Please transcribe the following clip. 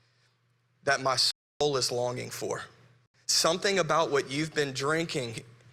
that my soul is longing for. Something about what you've been drinking